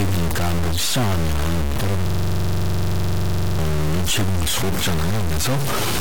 되니까 아무래도 시장하면 여러분들한테 컨디션을 제공할 수가 없잖아요. 그래서